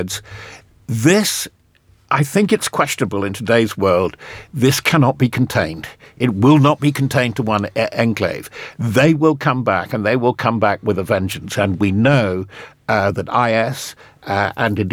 this. I think it's questionable in today's world. This cannot be contained. It will not be contained to one e- enclave. They will come back, and they will come back with a vengeance. And we know uh, that IS uh, and indeed